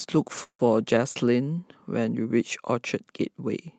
look for Jazlyn when you reach Orchard Gateway